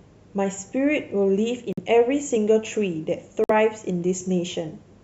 my spirit will live in every single tree that thrives in this nation